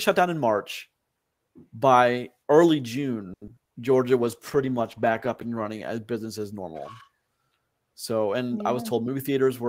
shut down in March, by early June, Georgia was pretty much back up and running as business as normal. So, and yeah. I was told movie theaters